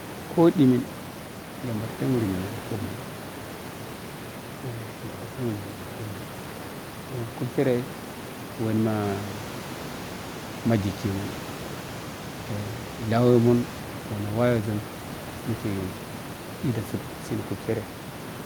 koh ɗimmin yambati phengtine maka kummun eh yamabata phengrinema ka kumun don kup kire won ma ma ghikkimun eh laa wemen muni waye zun mike ɗititasitt slip kup kirai.